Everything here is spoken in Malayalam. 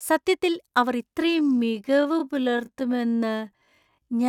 സത്യത്തില്‍ അവർ ഇത്രയും മികവ് പുലർത്തുമെന്ന്